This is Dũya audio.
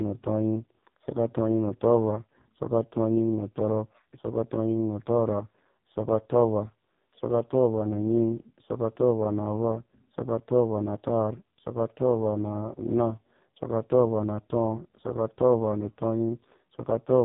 nu utũũ, isɔkka nutuĩ na utɔɔva, isɔkka utuĩ nu utɔrhɔk, isɔkka utuĩ nu utɔɔrha, isɔkka utɔɔva, isɔkka utɔɔva na nying, isɔkka utɔɔva nu avaa, isɔkka utɔɔva nui ataar, isɔkka utɔɔvanu anaã, isɔkka utɔɔva nu atɔɔ̃, isɔkka utɔɔva nu utuĩ, isɔkka utɔɔva